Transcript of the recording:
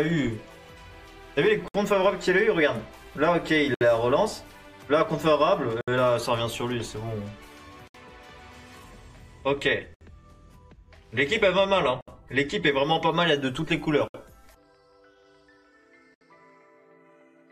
eu. T'as vu les comptes favorables qu'il a eu Regarde. Là, ok, il la relance. Là, compte favorable. Et là, ça revient sur lui, c'est bon. Ok. L'équipe est pas mal, hein. L'équipe est vraiment pas mal, elle de toutes les couleurs.